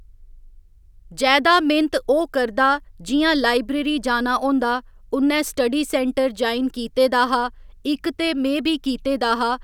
जैदा मैहनत ओह् करदा जियां लाइब्रेरी जाना होंदा उ'न्नै स्टडी सैंटर ज्वाइन कीते दा हा इक ते में बी कीते दा हा